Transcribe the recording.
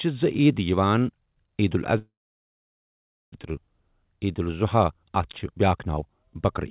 چھِ زٕ عیٖدٕ یِوان عیٖدالضحیٰ عیٖدالضحیٰ اَتھ چھُ بیٛاکھ ناو بکرا